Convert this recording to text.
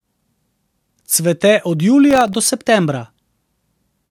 Cvete od julija do septembra.